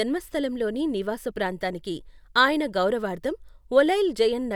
జన్మస్థలంలోని నివాస ప్రాంతానికి ఆయన గౌరవార్థం ఒలైల్ జయన్